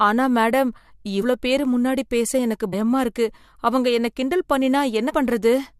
ஆனா மேடம், இவ்ளோ பேரு முன்னாடி பேச எனக்கு பயமா இருக்கு. அவங்க என்னை கிண்டல் பண்ணினா என்ன பண்றது?